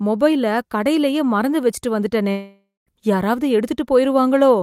மொபைல கடையிலயே மறந்து வெச்சுட்டு வந்துட்டனே, யாராவது எடுத்துட்டு போயிருவாங்களோ?